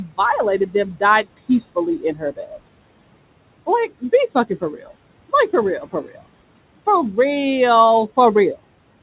violated them died peacefully in her bed? Like, be fucking for real. Like, for real, for real. For real, for real.